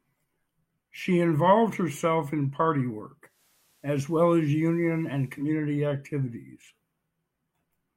She involved herself in party work, as well as union and community activities.